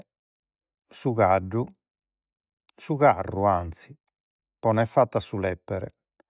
Su caddu, su carru anzis, ponet fattu a su leppere.